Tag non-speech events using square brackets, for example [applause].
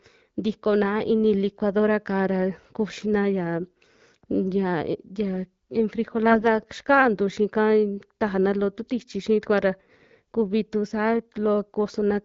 ntikonaa ini licuadora'ka ra kuxin ya, nya [hesitation] ya enfrijolada yiakntu xiika tajana loo tu tiichi xii tukua ra kuvi tu sa'a, loo kosona